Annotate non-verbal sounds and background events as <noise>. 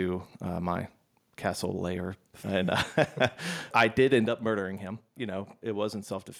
to uh, my castle lair, and uh, <laughs> I did end up murdering him. You know, it wasn't self